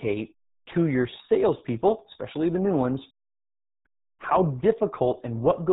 to your salespeople, especially the new ones, how difficult and what